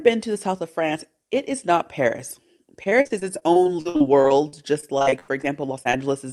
been to the south of France, it is not Paris. Paris is its own little world, just like, for example, Los Angeles is